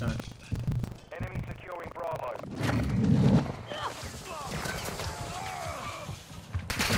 time. Enemy securing Bravo.